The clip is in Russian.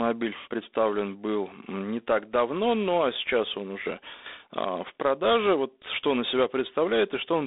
автомобиль представлен был не так давно, но сейчас он уже а, в продаже. Вот что он из себя представляет и что он